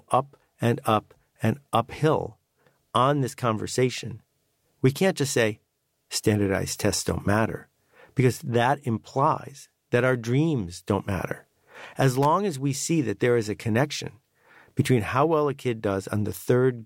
up and up and uphill on this conversation. We can't just say standardized tests don't matter because that implies that our dreams don't matter. As long as we see that there is a connection between how well a kid does on the third